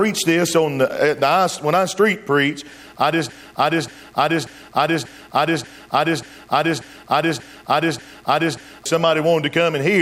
preach this on the, the when I street preach. I just somebody wanted to come and